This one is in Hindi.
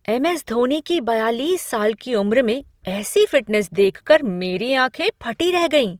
एम एस धोनी की बयालीस साल की उम्र में ऐसी फ़िटनेस देखकर मेरी आँखें फटी रह गईं।